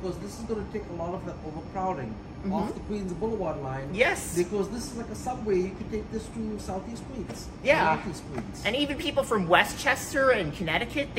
this is going to take a lot of that overcrowding mm -hmm. off the Queens Boulevard line. Yes. Because this is like a subway. You could take this to Southeast Queens. Yeah. Southeast Queens. And even people from Westchester and Connecticut,